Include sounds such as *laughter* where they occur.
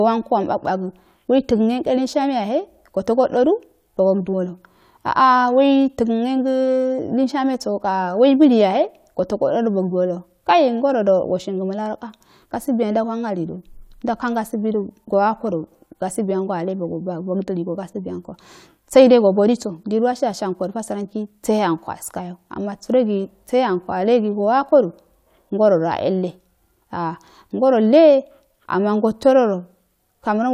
wani bakkbak we tagaye nkei linshame yahe goto gododu togouduwalo a a wei taga yengə lin shaso yahe ka wei bii yahe so to go dodu bog dumolo kai *hesitation* ngorodo washinga məlarogo gabui yahendau hang alidu nda hang gasuguidu so wakodu gasuguianso alle bogou dili so gasugui anko seidi sobodiso diliwasia she yankodogu siranka seeyanko abkanyo ama sɛroso seheando allegi so wanko du ngwodu a elle a ngo rolle amma goto dodu cameroon